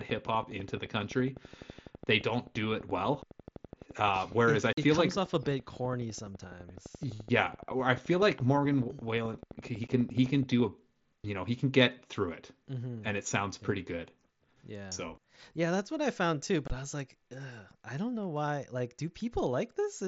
hip hop into the country, they don't do it well. Uh, whereas it, I feel it comes like off a bit corny sometimes. Yeah, I feel like Morgan Whalen he can he can do a you know he can get through it, mm-hmm. and it sounds pretty good. Yeah. So. Yeah, that's what I found too. But I was like, I don't know why. Like, do people like this?